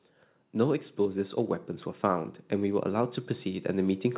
no explosives or weapons were found and we were allowed to proceed and the meeting